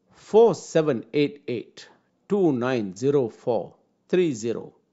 four seven eight eight two nine zero four three zero